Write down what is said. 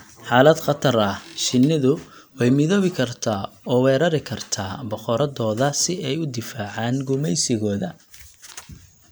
Xaalad khatar ah, shinnidu way midoobi kartaa oo weerari kartaa boqoraddooda si ay u difaacaan gumaysigooda.